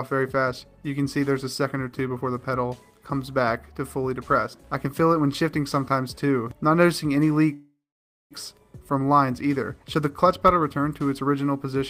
very fast, you can see there's a second or two before the pedal comes back to fully depressed. I can feel it when shifting sometimes too. Not noticing any leaks from lines either. Should the clutch pedal return to its original position